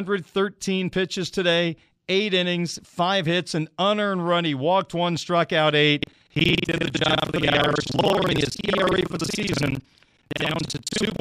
113 pitches today, eight innings, five hits, an unearned run. He walked one, struck out eight. He did the job for the Irish, lowering his ERA for the season down to